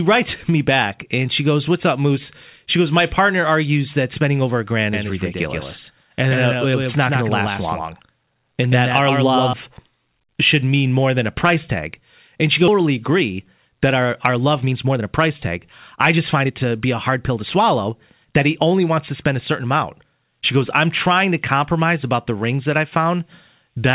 writes me back and she goes, "What's up, Moose?" She goes, "My partner argues that spending over a grand is ridiculous, and uh, it's not going to last long, and that our love." should mean more than a price tag. And she goes, totally agree that our, our love means more than a price tag. I just find it to be a hard pill to swallow that he only wants to spend a certain amount. She goes, I'm trying to compromise about the rings that I found that